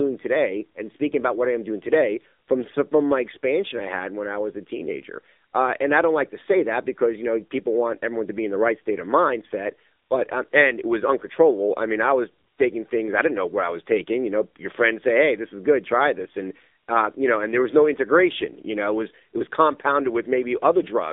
doing today and speaking about what I am doing today from from my expansion I had when I was a teenager. Uh, and I don't like to say that because you know people want everyone to be in the right state of mindset, but um, and it was uncontrollable. I mean, I was taking things I didn't know what I was taking. You know, your friends say, "Hey, this is good. Try this," and uh, you know, and there was no integration. You know, it was it was compounded with maybe other drugs